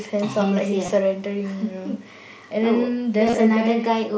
hands up like he's surrendering you know and then there's a guy